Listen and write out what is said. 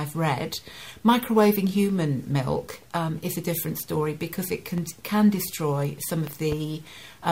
I've read. Microwaving human milk um, is a different story because it can, can destroy some of the